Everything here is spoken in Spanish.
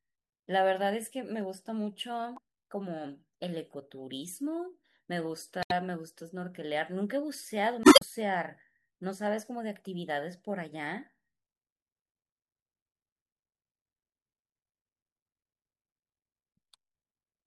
La verdad es que me gusta mucho como el ecoturismo, me gusta, me gusta snorkelear. Nunca he buceado, bucear. ¿No sabes como de actividades por allá?